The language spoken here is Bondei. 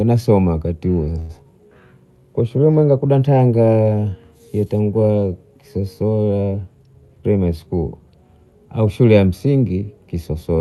nasoma wakati huo sasa kwa shule mwanga n'datanga nitangwa kisosolwa primali skuli au shule ya msingi kisosolwa